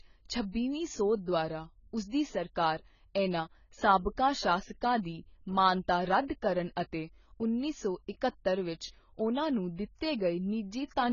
ਛੱਬੀਵੀਂ ਸੋਧ ਦੁਆਰਾ ਉਸਦੀ ਸਰਕਾਰ ਇਹਨਾਂ ਸਾਬਕਾ ਸ਼ਾਸਕਾਂ ਦੀ ਮਾਨਤਾ ਰੱਦ ਕਰਨ ਅਤੇ ਉੱਨੀ ਸੌ ਇਕਹੱਤਰ ਵਿੱਚ ਉਹਨਾਂ ਨੂੰ ਦਿੱਤੇ ਗਏ ਨਿੱਜੀ ਧਨ